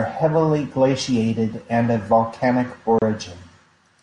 heavily glaciated and of volcanic origin.